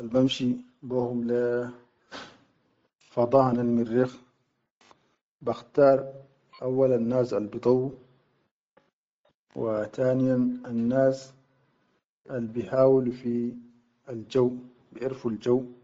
al bamshi be hum le fada hanal mirrikh bakhtar auwalan nas al bidauwa taniyan annas al bihawulu fi al jaw, biʼerfu jaw,